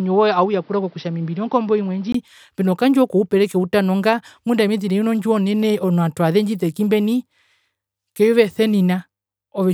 woye auyakura kutja ami mbina ongombo imwe ndji, mbina okandjiwo koupereke utana nga, ngunda mitiri aena ondjiwo onene onatwaze ndjiteki mbeni, keyuva esenina ove